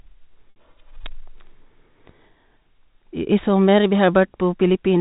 i I sommer vi har vært på Filippinene.